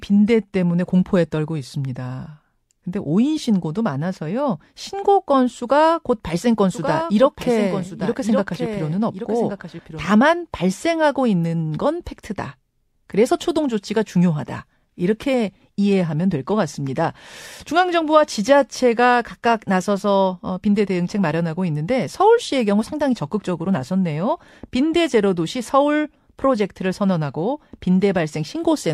빈대 때문에 공포에 떨고 있습니다. 근데 5인 신고도 많아서요. 신고 건수가 곧 발생 건수다. 이렇게 이렇게 생각하실 필요는 없고 다만 발생하고 있는 건 팩트다. 그래서 초동 조치가 중요하다. 이렇게 이해하면 될 것 같습니다. 중앙정부와 지자체가 각각 나서서 어, 빈대 대응책 마련하고 있는데 서울시의 경우 상당히 적극적으로 나섰네요. 빈대 제로 도시 서울 프로젝트를 선언하고 빈대 발생 신고센터도